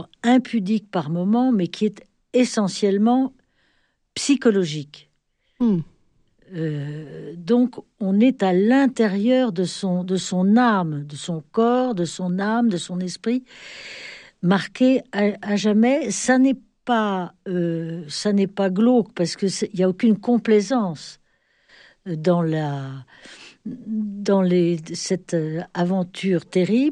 impudique par moments, mais qui est essentiellement psychologique. Hmm. Euh, donc on est à l'intérieur de son, de son âme, de son corps, de son âme, de son esprit marqué à, jamais. Ça n'est pas, euh, ça n'est pas glauque parce que il n'y a aucune complaisance dans la, dans les, cette euh, aventure terrible.